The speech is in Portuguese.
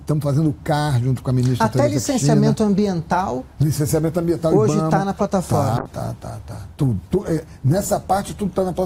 fazendo o CAR junto com a ministra Até licenciamento ambiental. Licenciamento ambiental Hoje está na plataforma. Tá, tá, tá. tá. Tudo, tu, é, nessa parte tudo está na